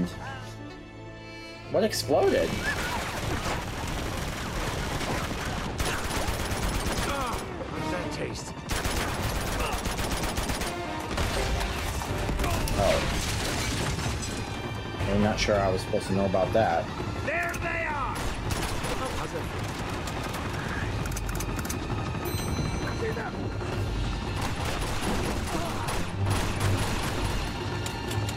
exploded. How's that taste? Oh. I'm not sure I was supposed to know about that.